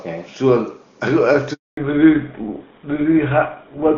sir I I have to really really hard what